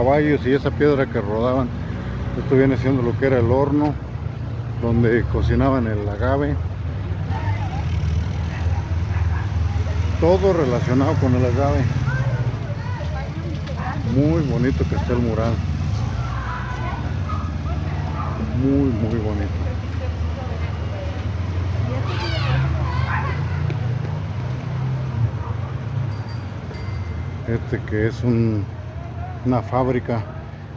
caballos y esa piedra que rodaban. Esto viene siendo lo que era el horno donde cocinaban el agave. Todo relacionado con el agave. Muy bonito que está el mural. Muy, muy bonito. Este que es un una fábrica